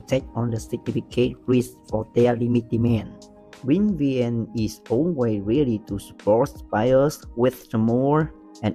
take on the significant risk for their limited demand. WinVN is always ready to support buyers with small and